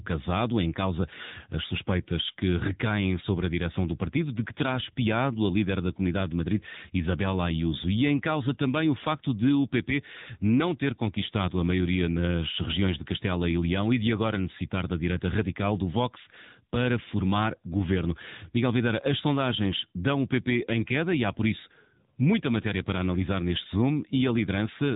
Casado, em causa as suspeitas que recaem sobre a direção do partido, de que terá espiado a líder da Comunidade de Madrid, Isabela Ayuso. E em causa também o facto de o PP não ter conquistado a maioria nas regiões de Castela e Leão e de agora necessitar da direita radical do Vox para formar governo. Miguel Videira, as sondagens dão o PP em queda e há por isso Muita matéria para analisar neste Zoom e a liderança